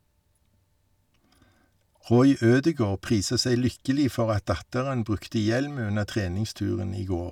Roy Ødegård priser seg lykkelig for at datteren brukte hjelm under treningsturen i går.